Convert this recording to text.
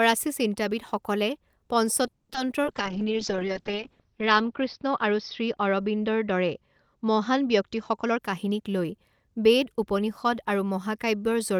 ফৰাছী চিন্তাবিদসকলে পঞ্চতন্ত্ৰৰ কাহিনীৰ জৰিয়তে ৰাম কৃষ্ণ আৰু শ্ৰী অৰবিন্দৰ দৰে মহান ব্যক্তিসকলৰ কাহিনীক লৈ বেদ, ঊপনিষদ আৰু মহাকাব্যৰ